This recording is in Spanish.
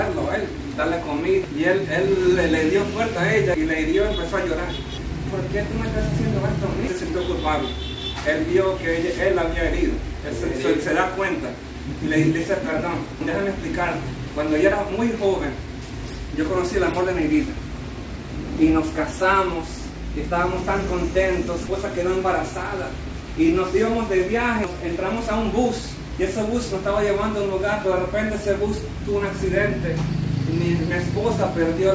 a él, darle comida. Y él, él le, dio puerta a ella y le hirió y empezó a llorar. ¿Por qué tú me estás haciendo esto a mí? Se sintió culpable él vio que él, la había herido. Él se, da cuenta y le, dice, perdón, déjame explicar. Cuando yo era muy joven, yo conocí el amor de mi vida y nos casamos estábamos tan contentos, esposa quedó embarazada y nos íbamos de viaje, entramos a un bus y ese bus nos estaba llevando a un lugar, pero de repente ese bus tuvo un accidente y mi esposa perdió